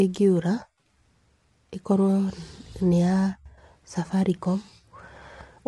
ĩngĩũra, ĩkorwo nĩ ya Safaricom,